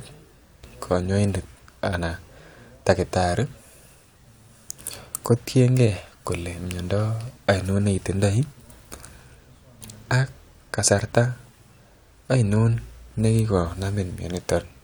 konyoindet ana takitari kotinyegee kele miondo oino netindo ak kasarta oinon nekikonami mioniton